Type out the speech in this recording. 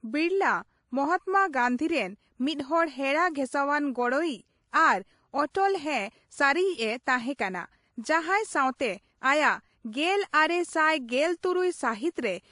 ᱵᱤᱨᱞᱟ ᱢᱟᱦᱟᱛᱢᱟ ᱜᱟᱹᱱᱫᱤ ᱨᱮᱱ ᱢᱤᱫᱦᱚᱲ ᱦᱮᱬᱟᱜᱷᱮᱥᱟᱣᱟᱱ ᱜᱚᱲᱚᱭᱤᱡᱽ ᱟᱨ ᱚᱴᱚᱞ ᱦᱮᱸ ᱥᱟᱹᱨᱤᱭᱤᱡᱽᱼᱮ ᱛᱟᱦᱮᱸ ᱠᱟᱱᱟ, ᱡᱟᱦᱟᱸᱭ ᱥᱟᱣᱛᱮ ᱟᱭᱟᱜ ᱜᱮᱞ ᱟᱨᱮ ᱥᱟᱭ ᱜᱮᱞ ᱛᱩᱨᱩᱭ ᱥᱟᱹᱦᱤᱛ ᱨᱮ